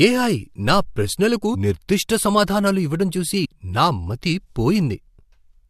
AI నా ప్రశ్నలకు నిర్దిష్ట సమాధానాలు ఇవ్వడం చూసి నా మతి పోయింది.